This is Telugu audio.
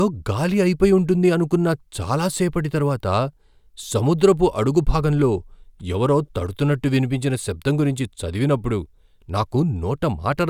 గాలి అయిపోయుంటుంది అనుకున్న చాలా సేపటి తర్వాత సముద్రపు అడుగుభాగంలో ఎవరో తడుతున్నట్టు వినిపించిన శబ్దం గురించి చదివినప్పుడు నాకు నోట మాటరాలేదు.